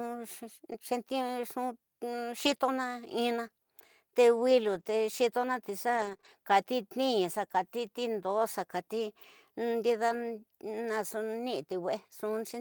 nxu xefio nxu xitona ñina, te witu te xitona te kati tinixi, xa kati tindoo xakati, ndida na xa ni'iti we'e